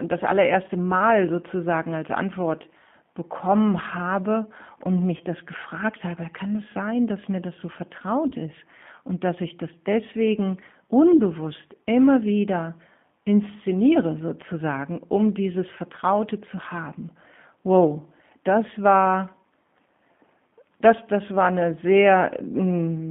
allererste Mal sozusagen als Antwort bekommen habe und mich das gefragt habe, kann es sein, dass mir das so vertraut ist und dass ich das deswegen unbewusst immer wieder inszeniere sozusagen, um dieses Vertraute zu haben. Wow, das war das, das war eine sehr mm,